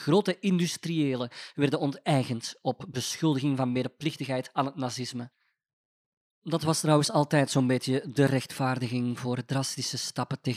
Grote industriëlen werden onteigend op beschuldiging van medeplichtigheid aan het nazisme. Dat was trouwens altijd zo'n beetje de rechtvaardiging voor drastische stappen tegen